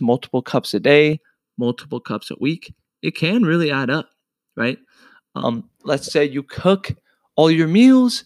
multiple cups a day, multiple cups a week, it can really add up, right? Um, let's say you cook all your meals